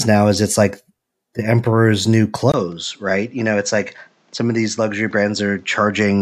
now is it's like the emperor's new clothes, right? You know, it's like some of these luxury brands are charging